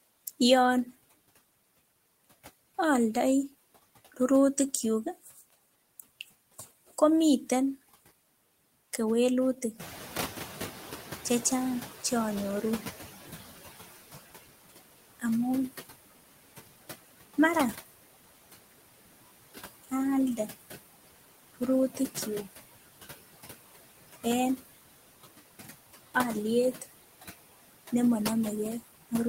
Yon aaldoi rurutikyuk ii komiten kewelutik cheanyoru amun mara aalde rurutikyuk en alyet nemonomegee ak